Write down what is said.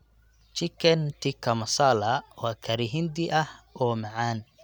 Chicken tikka masala waa curry Hindi ah oo macaan.